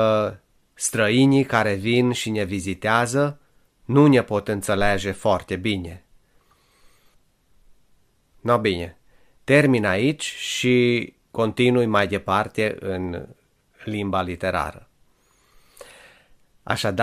că străinii care vin și ne vizitează nu ne pot înțelege foarte bine. No bine, termin aici și continui mai departe în limba literară. Așadar,